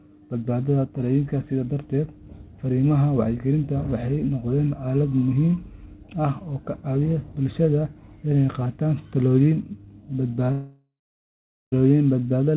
badbaadada tallaalka. Sidaas darteed, fariimaha wacyigelinta waxay noqdeen aalad muhiim ah oo ka caawisay bulshada inay qaataan tallaabooyin badbaado